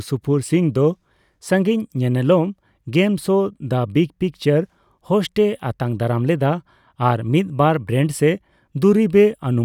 ᱥᱳᱨᱥᱳᱯᱩᱨ, ᱥᱤᱝ ᱫᱚ ᱥᱟᱸᱹᱜᱤᱧ ᱧᱮᱱᱮᱞᱚᱢ game show, the big picture host ᱮ ᱟᱛᱟᱝ ᱫᱟᱨᱟᱢ ᱞᱮᱫᱟ ᱟᱨ ᱢᱤᱫᱼᱵᱟᱨ ᱵᱨᱮᱱᱰ ᱥᱮ ᱫᱩᱨᱤᱵᱽ ᱮ